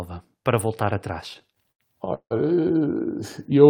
nova para voltar atrás? Olha, eu,